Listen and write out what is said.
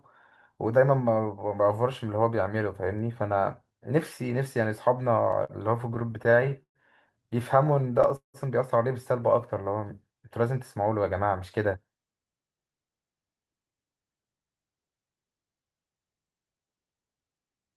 ودايما ما بعفرش من اللي هو بيعمله فاهمني فأنا نفسي نفسي يعني أصحابنا اللي هو في الجروب بتاعي يفهموا إن ده أصلا بيأثر عليه بالسلب أكتر اللي هو أنتوا لازم تسمعوا له يا جماعة مش كده